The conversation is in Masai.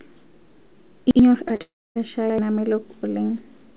Inyor chai namelok oleng